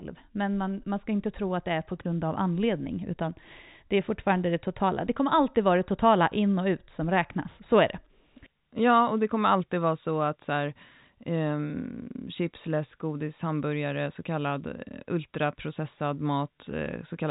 Men man, man ska inte tro att det är på grund av anledning, utan det är fortfarande det totala. Det kommer alltid vara det totala in och ut som räknas, så är det. Ja, och det kommer alltid vara så att så här, eh, chips, läsk, godis, hamburgare, så kallad eh, ultraprocessad mat, eh, så kallad